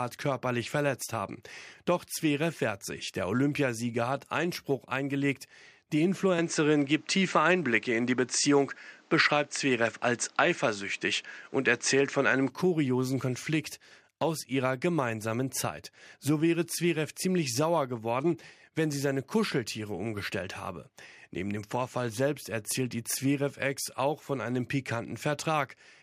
hat, körperlich verletzt haben. Doch Zverev wehrt sich. Der Olympiasieger hat Einspruch eingelegt. Die Influencerin gibt tiefe Einblicke in die Beziehung, beschreibt Zverev als eifersüchtig und erzählt von einem kuriosen Konflikt, aus ihrer gemeinsamen Zeit. So wäre Zverev ziemlich sauer geworden, wenn sie seine Kuscheltiere umgestellt habe. Neben dem Vorfall selbst erzählt die Zverev-Ex auch von einem pikanten Vertrag.